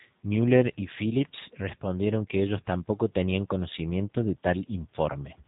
Mueller y Phillips respondieron que ellos tampoco tenían conocimiento de tal "informe".